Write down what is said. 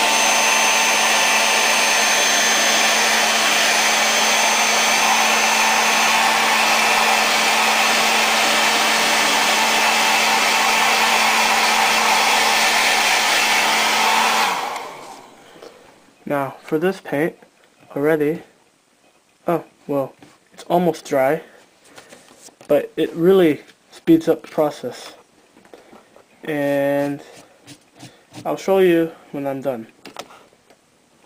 Now, for this paint, already, oh, well, it's almost dry, but it really speeds up the process. And I'll show you when I'm done.